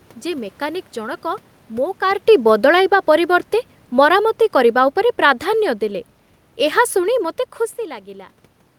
ଯେ ମେକାନିକ୍ ଜଣକ ମୋ କାର୍‌ଟି ବଦଳାଇବା ପରିବର୍ତ୍ତେ ମରାମତି କରିବା ଉପରେ ପ୍ରାଧାନ୍ୟ ଦେଲେ। ଏହା ଶୁଣି ମୋତେ ଖୁସି ଲାଗିଲା।